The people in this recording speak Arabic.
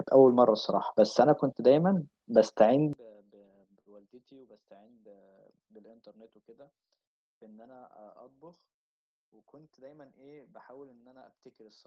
اول مره الصراحه بس انا كنت دايما بستعين ب... ب... بوالدتي وبستعين ب... بالانترنت وكده في ان انا اطبخ وكنت دايما ايه بحاول ان انا ابتكر الصراحه